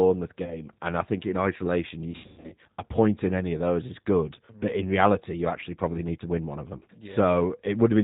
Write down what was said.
Bournemouth game, and I think in isolation you say a point in any of those is good, mm. but in reality you actually probably need to win one of them. Yeah. So it would have been